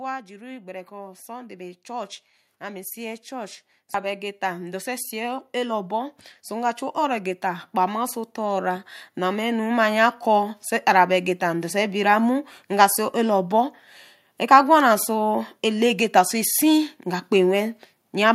jiri gbere kɔ̃ sunday be church remi ɛsɛ church labie gita ndorse o'ɛlabo so ga ehu u-ro gita kpama oso otor-ra namaɛnu-re nama-ɛan kɔ̃ so arab gita ndorsẽ ɛbina moo we ka si o'ɛlebo aka gwa-ra-oso ɛle vita oo ɛgii nga kpewe yã